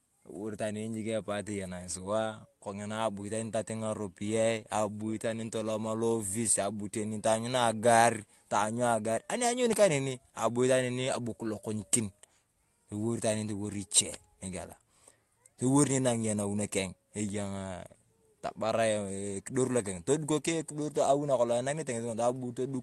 toliwon itakan jik epie toyanie sua kongina abu itwaan kilokonyirini toliwor itwaan iche nigela toliwor ninang’i iyong nawi nakeng’ eya aang’aa ekidor lokeng todukok ekidor awi nakolong ainakinelse ngosi ngitung’a abu todudukuk